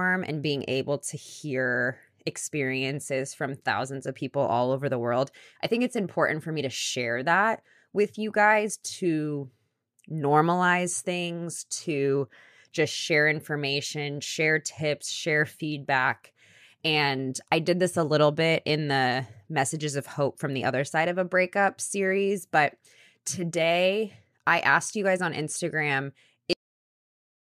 and being able to hear experiences from thousands of people all over the world. I think it's important for me to share that with you guys to normalize things, to just share information, share tips, share feedback. And I did this a little bit in the Messages of Hope from the Other Side of a Breakup series. But today, I asked you guys on Instagram one